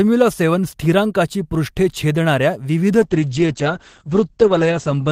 formula seven स्थिरांकाची पॄष्ठे छेदणाऱ्या विविध त्रिज्येच्या वृत्तवलयासंबंधीत